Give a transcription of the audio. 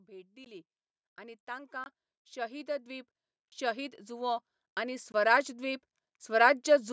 भेट दिली आनी तांकां शहीद द्वीप शहीद जुंवो आनी स्वराज द्वीप स्वराज्य